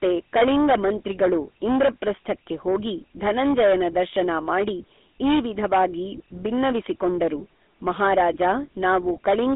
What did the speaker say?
ಕಳಿಂಗ ಮಂತ್ರಿಗಳು ಇಂದ್ರಪ್ರಸ್ಥಕ್ಕೆ ಹೋಗಿ ಧನಂಜಯನ ದರ್ಶನ ಮಾಡಿ ಈ ವಿಧವಾಗಿ ಬಿನ್ನವಿಸಿಕೊಂಡರು ಮಹಾರಾಜಾ ನಾವು